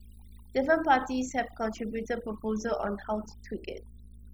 different parties have contributed proposals on how to tweak it